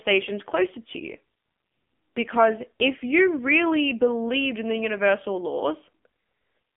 closer to you. Because if you really believed in the universal laws,